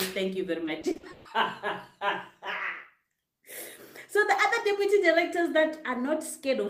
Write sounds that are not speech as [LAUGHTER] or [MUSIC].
Thank you very much. [LAUGHS] So the other deputy directors that are not scared of